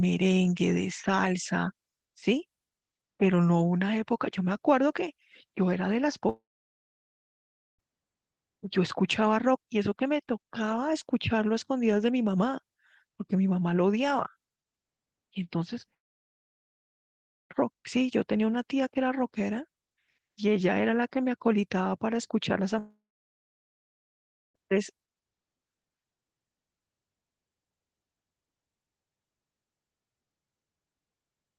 merengue, de salsa, ¿sí? Pero no una época, yo me acuerdo que yo era de las pocas yo escuchaba rock y eso que me tocaba escucharlo a escondidas de mi mamá, porque mi mamá lo odiaba. Y entonces rock, sí, yo tenía una tía que era rockera y ella era la que me acolitaba para escuchar esa Entonces,